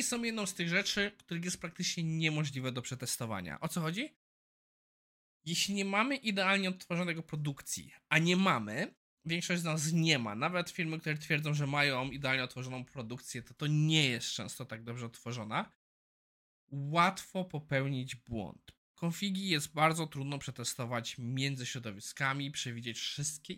są jedną z tych rzeczy, których jest praktycznie niemożliwe do przetestowania. O co chodzi? Jeśli nie mamy idealnie odtworzonego produkcji, a nie mamy, większość z nas nie ma, nawet firmy, które twierdzą, że mają idealnie otworzoną produkcję, to to nie jest często tak dobrze otworzona. Łatwo popełnić błąd Konfigi jest bardzo trudno przetestować między środowiskami, przewidzieć wszystkie